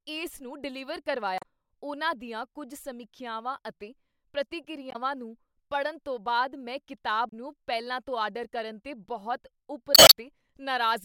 ਇਸ ਨੂੰ ਡਿਲਿਵਰ ਕਰਵਾਇਆ, ਉਨ੍ਹਾਂ ਦੀਆਂ ਕੁੱਝ ਸਮੀਖਿਆਵਾਂ ਅਤੇ ਪ੍ਰਤੀਕੀਰਿਆਵਾਂ ਨੂੰ ਪੜ੍ਹਨ ਤੋਂ ਬਾਅਦ ਮੈਂ ਕਿਤਾਬ ਨੂੰ ਪਹਿਲਾਂ ਤੋਂ ਆਰਡਰ ਕਰਨ 'ਤੇ ਬਹੁਤ ਉਪਰਾਮਤਾ ਅਤੇ ਨਾਰਾਜ਼ਗੀ